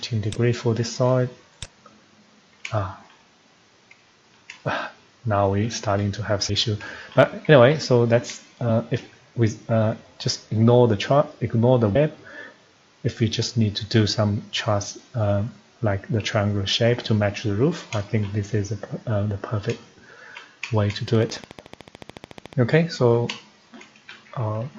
degree for this side. Ah, now we're starting to have issue. But anyway, so that's uh, if we uh, just ignore the chord, ignore the web if you just need to do some charts uh, like the triangle shape to match the roof, I think this is a, uh, the perfect way to do it. Okay, so uh,